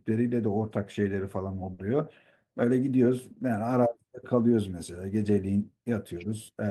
kulüpleriyle de ortak şeyleri falan oluyor. Böyle gidiyoruz yani arada kalıyoruz mesela. Geceliğin yatıyoruz.